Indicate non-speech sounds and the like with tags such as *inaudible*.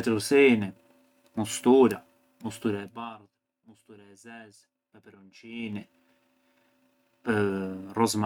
Petrusini, mustura, mustura e bardhë, mustura e zezë, peperonçini, *hesitation*